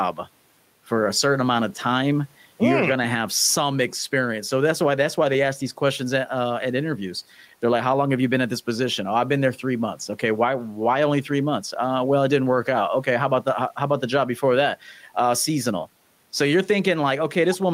for a certain amount of time you're mm. going to have some experience so that's why that's why they ask these questions at, uh, at interviews they're like, how long have you been at this position? Oh, I've been there three months. Okay, why why only three months? Uh, well, it didn't work out. Okay, how about the how about the job before that? Uh, seasonal. So you're thinking like, okay, this woman